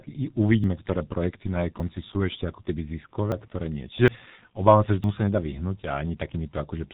i uvidíme, ktoré projekty na jej konci sú ešte ako keby ziskové a ktoré nie. Čiže obávam sa, že tomu sa nedá vyhnúť a ani takýmito akože